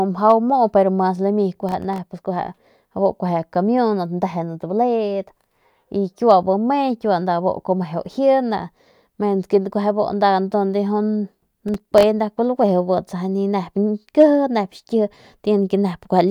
mjau mu kueje kamiun bi ndejenat y kiua bi me kiua bi nda bu kuaju meju menos bu mpe nda bu kuaju laguiju ni nep nkiji y kiua nep xkiji